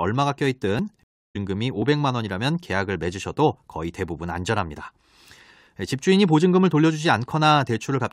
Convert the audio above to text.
얼마가 껴있든 보증금이 500만 원이라면 계약을 맺으셔도 거의 대부분 안전합니다. 집주인이 보증금을 돌려주지 않거나 대출을 갚지